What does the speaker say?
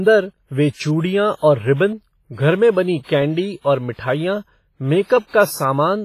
अंदर, वे चूड़ियां और रिबन, घर में बनी कैंडी और मिठाइयां, मेकअप का सामान